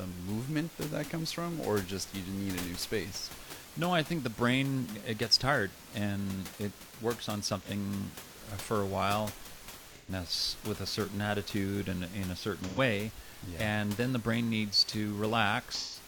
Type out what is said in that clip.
movement that that comes from, or just you need a new space? No, I think the brain it gets tired and it works on something uh, for a while a with a certain attitude and in a certain way, yeah. and then the brain needs to relax